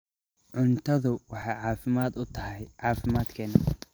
Cuntadu waxay muhiim u tahay caafimaadkeena.